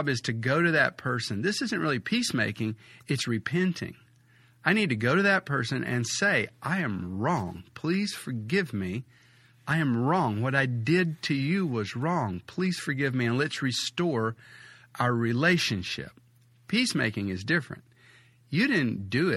is to go to that person. This isn't really peacemaking, it's repenting. I need to go to that person and say, I am wrong. Please forgive me. I am wrong. What I did to you was wrong. Please forgive me and let's restore our relationship. Peacemaking is different. You didn't do